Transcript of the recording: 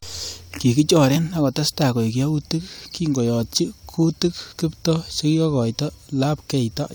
Kikichoren akotestai koek yautik kingoyatchi kutik Kiptoo chekikoito lapkeita